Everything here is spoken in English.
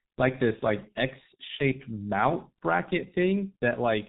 like this like X-shaped mount bracket thing that like